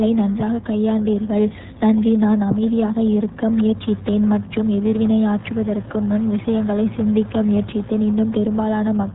நன்றாகக் கையாண்டீர்கள். நன்றி, நான் அமைதியாக இருக்க முயற்சித்தேன் மற்றும் எதிர்வினையாற்றுவதற்கு முன் விஷயங்களைச் சிந்திக்க முயற்சித்தேன். இன்னும், பெரும்பாலான